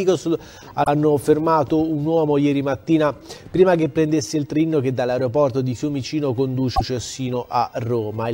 Digos hanno fermato un uomo ieri mattina prima che prendesse il treno che dall'aeroporto di Fiumicino conduce sino a Roma. Il